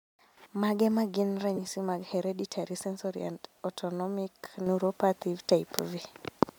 Mage magin ranyisi mag Hereditary sensory and autonomic neuropathy type V